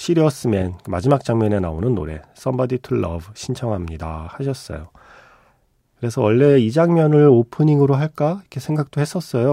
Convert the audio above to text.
시리어스맨 마지막 장면에 나오는 노래 Somebody to Love 신청합니다 하셨어요. 그래서 원래 이 장면을 오프닝으로 할까 이렇게 생각도 했었어요.